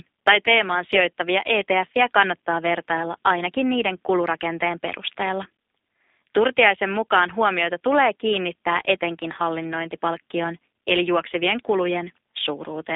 tai teemaan sijoittavia etf kannattaa vertailla ainakin niiden kulurakenteen perusteella. Turtiaisen mukaan huomiota tulee kiinnittää etenkin hallinnointipalkkioon, eli juoksevien kulujen suuruuteen.